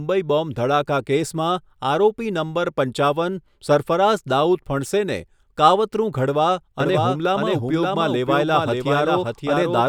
Mumbai bomb ધડાકા કેસમાં આરોપી નંબર પંચાવન, સરફરાઝ દાઉદ ફણસેને કાવતરું ઘડવા અને હુમલામાં ઉપયોગમાં લેવાયેલા હથિયારો અને